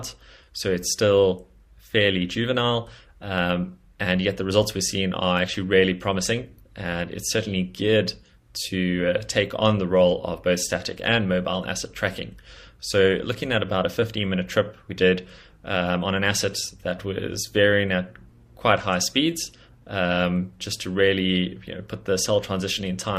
So it's still fairly juvenile, um, and yet the results we're seeing are actually really promising, and it's certainly geared to uh, take on the role of both static and mobile asset tracking. So looking at about a 15 minute trip we did um, on an asset that was varying at quite high speeds, um, just to really you know, put the cell transitioning